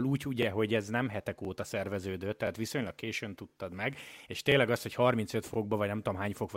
úgy ugye, hogy ez nem hetek óta szerveződött, tehát viszonylag későn tudtad meg, és tényleg az, hogy 35 fokba, vagy nem tudom hány fok volt,